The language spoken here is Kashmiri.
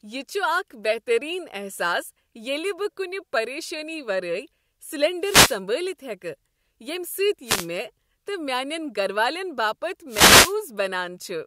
یہ چھ اکھ بہترین احساس ییٚلہ بہٕ كنہ پریشٲنی ورٲے سلنڈر سنبٲلِتھ ہٮ۪کہٕ، ییٚمہ سۭتۍ یہِ مےٚ تہٕ میانٮ۪ن گر والین باپتھ محفوظ بنان چھ۔